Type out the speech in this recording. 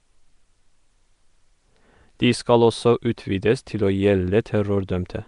De skal også utvides til å gjelde terrordømte.